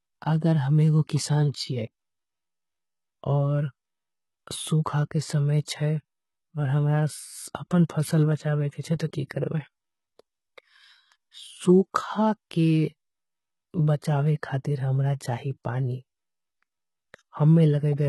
अगर हम एगो किसान छीये और सुखा के समय छे। त की करबे सुखा से फसल ल बचवे खातिर हमें। लगेबे